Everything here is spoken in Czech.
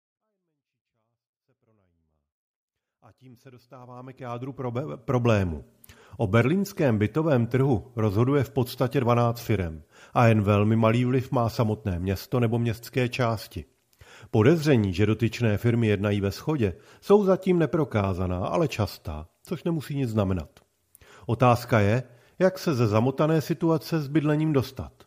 a jen menší část se pronajímá. A tím se dostáváme k jádru problému. O berlínském bytovém trhu rozhoduje v podstatě 12 firem a jen velmi malý vliv má samotné město nebo městské části. Podezření, že dotyčné firmy jednají ve schodě, jsou zatím neprokázaná, ale častá, což nemusí nic znamenat. Otázka je, jak se ze zamotané situace s bydlením dostat.